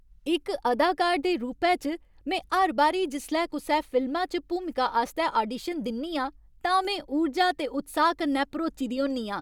इक अदाकार दे रूपै च, में हर बारी जिसलै कुसै फिल्मा च भूमिका आस्तै आडीशन दिन्नी आं तां में ऊर्जा ते उत्साह कन्नै भरोची दी होन्नी